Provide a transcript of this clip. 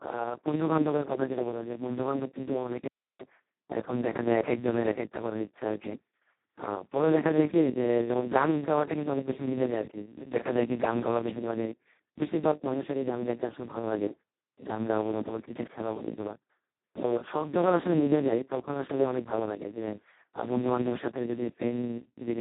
আহ বন্ধু বান্ধবের কথা যেটা বলা যায় বন্ধু বান্ধব কিন্তু অনেকেই এখন দেখা যায় এক একজনের এক একটা করার ইচ্ছা আর কি আহ পরে দেখা যায় কি যে যেমন গান গাওয়াটা কিন্তু অনেক বেশি মিলে যায় আর কি দেখা যায় কি গান গাওয়া বেশিরভাগই বেশিরভাগ মানুষেরই গান গাইতে আসলে ভালো লাগে গান গাওয়া বলো অথবা ক্রিকেট খেলা বলো এগুলা তো শখ যখন আসলে মিলে যায় তখন আসলে অনেক ভালো লাগে যে বন্ধু বান্ধবের সাথে যদি সেম